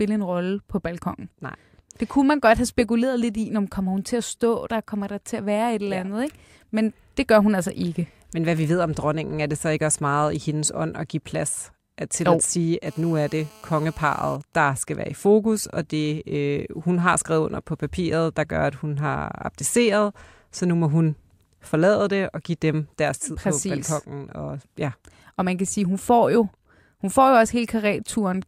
spille en rolle på balkongen. Nej. Det kunne man godt have spekuleret lidt i, om kommer hun til at stå der, kommer der til at være et eller andet, ja. ikke? Men det gør hun altså ikke. Men hvad vi ved om dronningen, er det så ikke også meget i hendes ånd at give plads at til jo. at sige, at nu er det kongeparet, der skal være i fokus, og det øh, hun har skrevet under på papiret, der gør, at hun har abdiceret, så nu må hun forlade det og give dem deres tid Præcis. på balkongen. Og, ja. og man kan sige, hun får jo hun får jo også hele karreturen